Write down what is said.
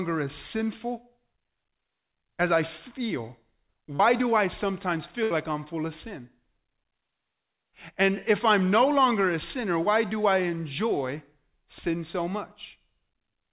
as sinful, as I feel? Why do I sometimes feel like I'm full of sin? And if I'm no longer a sinner, why do I enjoy sin so much?